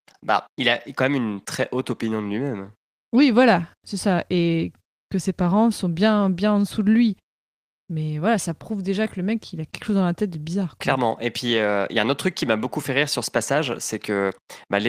Bah, il a quand même une très haute opinion de lui-même. Oui, voilà, c'est ça. Et que ses parents sont bien, bien en dessous de lui. Mais voilà, ça prouve déjà que le mec, il a quelque chose dans la tête de bizarre. Clairement. Et puis, euh, il y a un autre truc qui m'a beaucoup fait rire sur ce passage, c'est que bah, les